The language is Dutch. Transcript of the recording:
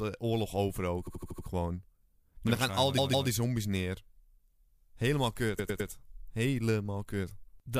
de oorlog over ook gewoon. En dan gaan al die zombies neer. Helemaal kut. Helemaal kut. De